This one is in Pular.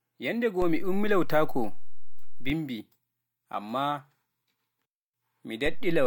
Yannde go'o mi ummilowtaako bimmbi ammaa mi daɗɗilowaya.